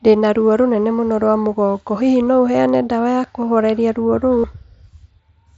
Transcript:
Ndĩ na ruo rũnene mũno rwa mugongo, hihi no ũheane ndawa ya kũhooreria ruo rũu